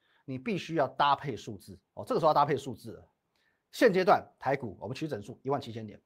你必须要搭配数字。哦，这个时候要搭配数字。现阶段台股，我们取整数一万七千点，